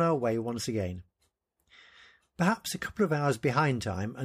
our way once again. Perhaps a couple of hours behind time and